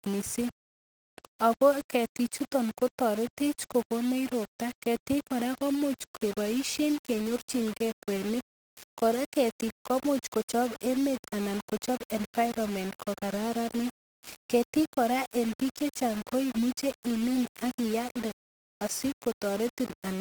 missing, ako keetichuton Kotor etech kokonech ropta. Keetik kora komuch keboishien kebetyingei kwenik. Keetik komuch kochob emet anan kochob environment kokararanit. Keetik kora en biik chechang koimuche imin ialde asikotoretiin